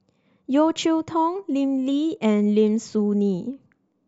Yeo Cheow Tong Lim Lee and Lim Soo Ngee